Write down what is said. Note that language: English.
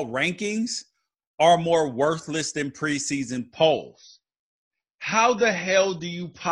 rankings are more worthless than preseason polls. How the hell do you